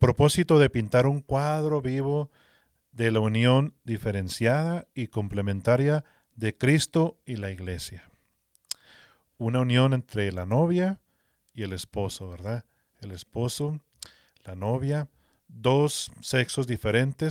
propósito de pintar un cuadro vivo de la unión diferenciada y complementaria de Cristo y la Iglesia una unión entre la novia y el esposo, ¿verdad? El esposo, la novia, dos sexos diferentes